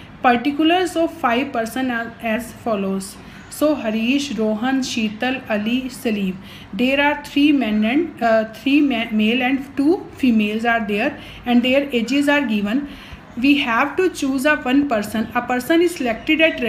particulars of five person are as follows so harish rohan sheetal ali salim there are three men and uh, three ma male and two females are there and their ages are given we have to choose a one person a person is selected at